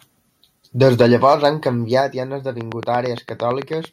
Des de llavors han canviat i han esdevingut àrees catòliques